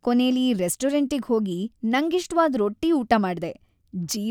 ಕೊನೇಲಿ ರೆಸ್ಟೋರಂಟಿಗ್ ಹೋಗಿ ನಂಗಿಷ್ಟವಾದ್ ರೊಟ್ಟಿ ಊಟ ಮಾಡ್ದೆ,